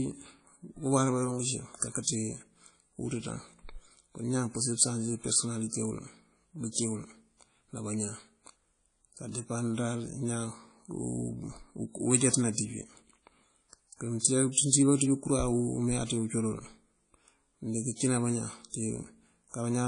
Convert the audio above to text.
uwará bajoonk cí bí kakëcí uwuţuţan. Kon ñaan apusir pësansir perësonalite bucí wul ná bañaan sá depandëraŋ ñaan uwejat wí naţíj wí. mëţíj bá këţíj unkuráar wí meeyaţa uncí wun mëdiŋ cí ná bañaan kar bañaan